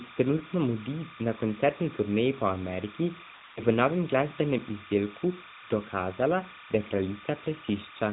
se trenutno mudi na koncertni turneji po Ameriki, je v novem glasbenem izdelku dokazala, da je kraljica plesišča.